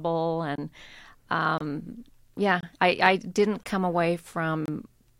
trouble and um, yeah, I, I didn't come away from